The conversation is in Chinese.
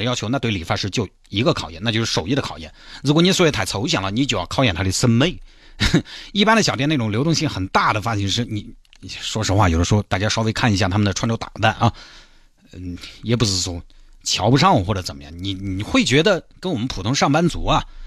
要求，那对理发师就一个考验，那就是手艺的考验。如果你说的太抽象了，你就要考验他的审美。一般的小店那种流动性很大的发型师，你说实话，有的时候大家稍微看一下他们的穿着打扮啊，嗯，也不是说瞧不上或者怎么样，你你会觉得跟我们普通上班族啊。